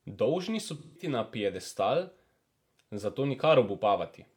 Dolžni so na piedestal, zato nikar obupavati!